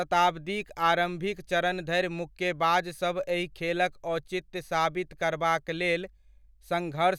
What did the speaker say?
शताब्दीक आरम्भिक चरण धरि मुक्केबाज सभ एहि खेलक औचित्य साबित करबाक लेल सङ्घर्ष